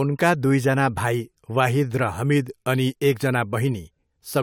उनका दुईजना भाइ वाहिद र हमिद अनि एकजना बहिनी